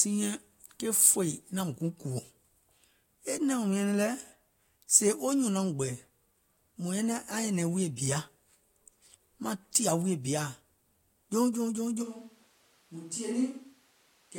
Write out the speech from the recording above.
siinyɛŋ, ke fòì nauŋ guùŋ kùò, e nɛ̀ɛùm nyɛŋɛŋ lɛ̀ sèè wo nyùùŋ naum gbɛ̀ɛ̀, mùŋ nyɛnɛŋ aŋ nyɛ̀nɛ̀ŋ wuiyè ɓìa, maŋ tìȧ wuiyè bìaȧ jòuŋ jòuŋ jòuŋ, mùŋ tìè niŋ, mùŋ tìè niìŋ kɛ̀